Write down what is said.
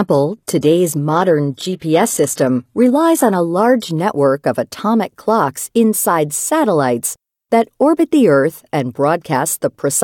example, today's modern GPS system relies on a large network of atomic clocks inside satellites that orbit the Earth and broadcast the precise